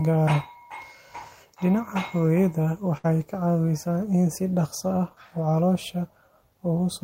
gaar ah. Dhinaca hooyada, waxay ka caawisaa in si dhaqso ah uu caloosha ugu